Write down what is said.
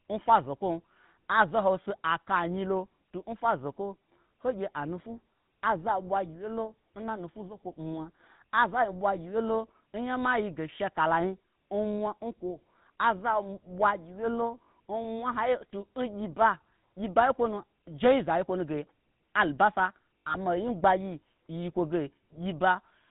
n fwa zokwom azaho si aka anyi lo tu n fwa zokwo ho gye a nufwu aza ɓwa gyiwyelo n na nufwu zokwo n mwa azanyi ɓwa gyiwyelo n nyamayi ge shekalanyi n mwa nkwo azanyi ɓwa gyiwyelo n mwa tu n nyipa gyiba yi n kwonu jeiza yi kwonu ge albasa; amma oyi n gbagyi yi'yikwoge gyiba.